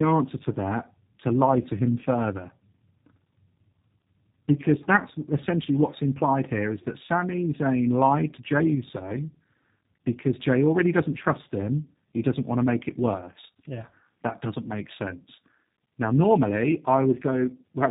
answer to that to lie to him further? Because that's essentially what's implied here is that Sami Zayn lied to Jey Uso because Jey already doesn't trust him. He doesn't want to make it worse. Yeah. That doesn't make sense. Now, normally I would go, well, that